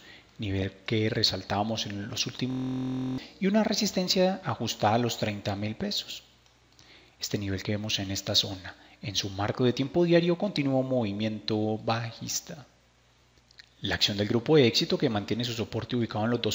nivel que resaltamos en los últimos y una resistencia ajustada a los $30,000. pesos. Este nivel que vemos en esta zona. En su marco de tiempo diario continúa un movimiento bajista. La acción del grupo de éxito que mantiene su soporte ubicado en los